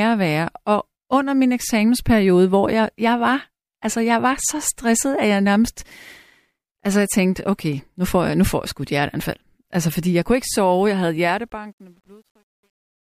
og værre, og, under min eksamensperiode, hvor jeg, jeg var, altså jeg var så stresset, at jeg nærmest, altså jeg tænkte, okay, nu får jeg, nu får jeg sgu et hjerteanfald. Altså fordi jeg kunne ikke sove, jeg havde hjertebanken, mit blodtryk steg, og det var